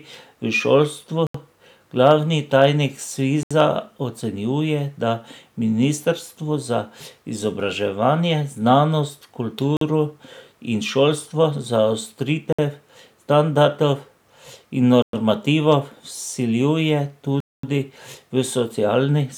v šolstvu glavni tajnik Sviza ocenjuje, da ministrstvo za izobraževanje, znanost, kulturo in šolstvo zaostritev standardov in normativov vsiljuje tudi v socialni